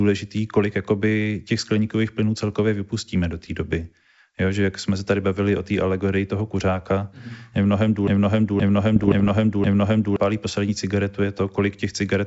důležitý, kolik jakoby těch skleníkových plynů celkově vypustíme do té doby. Jo, že jak jsme se tady bavili o té alegorii toho kuřáka, je mnohem zapálí poslední cigaretu, je to, kolik těch cigaret